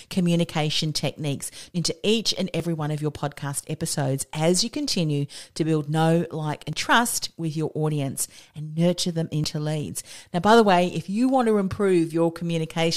communication techniques into each and every one of your podcast episodes as you continue to build no like, and trust with your audience and nurture them into leads. Now, by the way, if you want to improve your communication